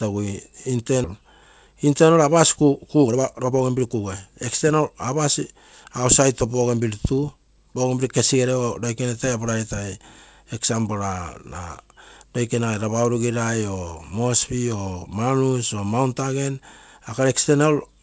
etagui ako internal apal kuuge iopa bougainville kuuge. External apasi outside olo bougainville tu. Kesigerego ioikene toi apply etai. eg: ioikene rabaul girai or moresby or manus mt. Hagen, ako external